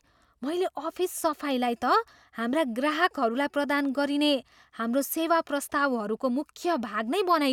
मैले अफिस सफाइलाई त हाम्रा ग्राहकहरूलाई प्रदान गरिने हाम्रो सेवा प्रस्तावहरूको मुख्य भाग नै बनाइदिएँ।